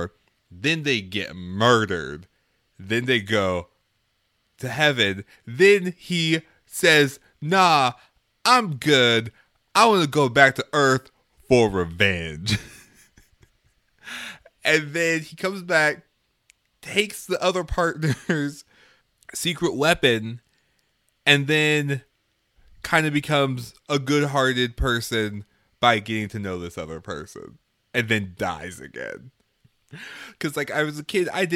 then they get murdered, then they go to heaven, then he says, Nah, I'm good. I want to go back to Earth for revenge. and then he comes back, takes the other partner's secret weapon, and then kind of becomes a good hearted person by getting to know this other person and then dies again. Because, like, I was a kid, I did